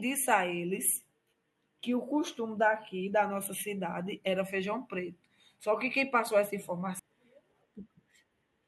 disse a eles que o costume daqui, da nossa cidade, era feijão preto. Só que quem passou essa informação